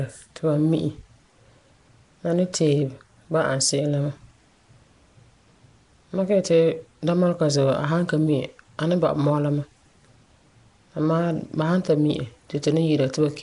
ti ba mi'e La ni tee ba ani se'em la mɛ. Makɛ yeti damɔlega n ze wa a san ka mi'e a ni ba'am mɔla mɛ. Amaa ba san ta mi'e ti tu ni yi'ira ti ba